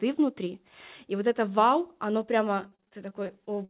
внутри? И вот это вау, оно прямо, ты такой, о